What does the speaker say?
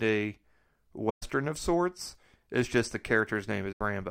day western of sorts. It's just the character's name is Rambo,